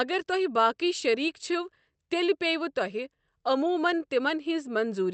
اگر تۄہہِ باقی شٔریٖک چھِو تیٚلہِ پٮ۪یَو تۄہہِ عموٗمَن تِمن ہٕنٛز منظوٗری